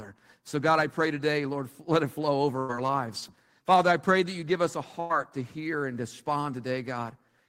So, God, I pray today, Lord, let it flow over our lives. Father, I pray that you give us a heart to hear and respond today, God.